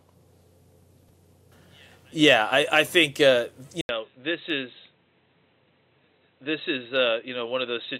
Yeah, I, I think uh, you know this is this is uh, you know one of those